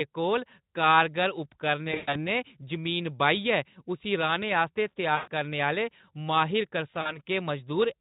कोल कारगर उपकरणें कन्नै जमीन बाहियै उस्सी राह्‌ने आस्तै त्यार करने आह्‌ले माहिर करसानके मजदूर